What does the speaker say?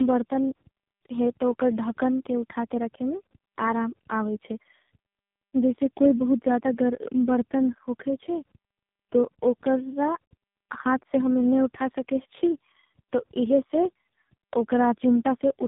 में कल ज़्यादत्रे काम रोटी बनाया में कल ज़्यादत्रे। काम रोटी बनाया में कल ज़्यादत्रे काम रोटी बनाया